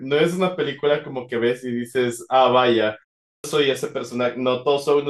no es una película como que ves y dices, ah, vaya, soy ese personaje. No, todos son